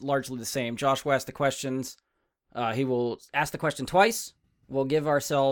largely the same. Josh will ask the questions. Uh, he will ask the question twice. We'll give ourselves,